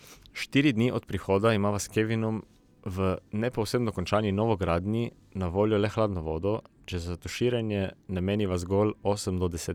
Štiri dni od prihoda imava s Kevinom v ne povsem dokončani novogradnji na voljo le hladno vodo, če za tuširanje nameniva zgolj osem do deset